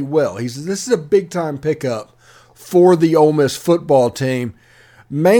well. He says this is a big time pickup for the Ole Miss football team, mainly